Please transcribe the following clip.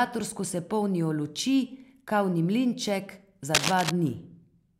se polnijo luči, kavni mlinček, za dva dni.